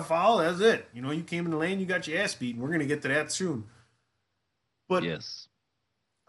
fouled. That's it. You know, you came in the lane. You got your ass beaten. We're gonna get to that soon. But yes,